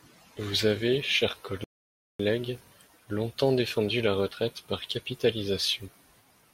Vous avez, chers collègues, longtemps défendu la retraite par capitalisation.